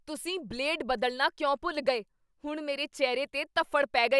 ਤੁਸੀਂ ਬਲੇਡ ਬਦਲਣਾ ਕਿਉਂ ਭੁੱਲ ਗਏ? ਹੁਣ ਮੇਰੇ ਚਿਹਰੇ 'ਤੇ ਧੱਫ਼ੜ ਪੈ ਗਏ